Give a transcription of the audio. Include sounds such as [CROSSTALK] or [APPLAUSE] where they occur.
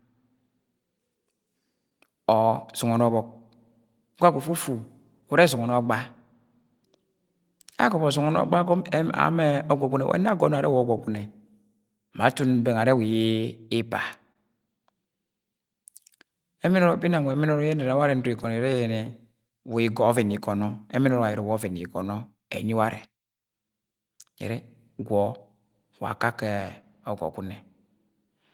or zọngo ni ọbọk gwa gwọ ufu ufu urẹ ztngẹ ni ǫ. ọgba agobo zingẹ ni ọgba [HESITATION] ga ama ẹ ọgwọgune we nọ agọnọ arẹ wa ọgwọgune ma atum bęng arẹ wa ipa, ẹmẹn orok binang wa ẹmẹn ọrọk yẹ ẹrẹ ẹna warẹ nǫrọ igọnọ irẹ yẹnẹ wa ọvẹn igọnọ, ẹmẹn orok ayerọ wa ọvẹn igọnọ, ẹnyi warẹ ẹrẹ gwọ wa akake ọgwọgune